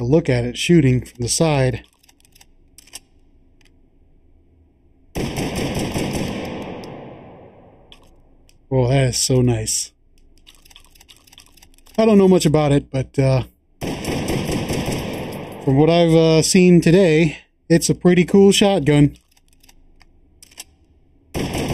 a look at it shooting from the side. Oh, that is so nice. I don't know much about it, but uh, from what I've uh, seen today, it's a pretty cool shotgun.